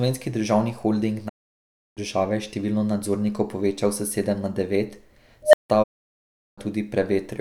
Slovenski državni holding države število nadzornikov povečal s sedem na devet, sestavo tudi prevetril.